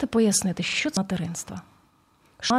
пояснити, що це материнства?